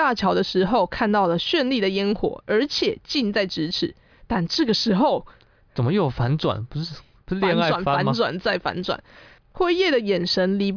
大桥的时候，看到了绚丽的烟火，而且近在咫尺。但这个时候。怎么又有反转？不是不是恋爱反转，反转，再反转。辉夜的眼神离不